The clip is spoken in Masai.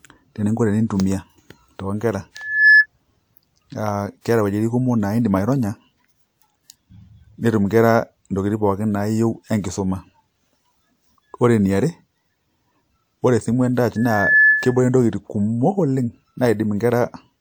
teninko tenintumia tonkera aa keeta wuejitin kumok na indim aironya netum nkera ntokitin pookin nayieu enkisuma, ore eniare ore esimu entouch kebore ntokitin kumok oleng naidim nkera